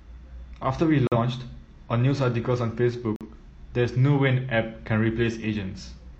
after we launched on news articles on Facebook there's no way app can replace agents